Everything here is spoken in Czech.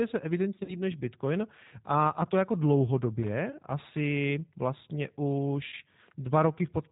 se evidentně líp než Bitcoin a, a to jako dlouhodobě, asi vlastně už dva roky v podstatě